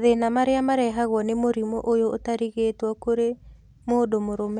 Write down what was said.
Mathĩna marĩa marehagwo nĩ mũrimũ ũyũ ũtarigitwo kũrĩ mũndũ mũrũme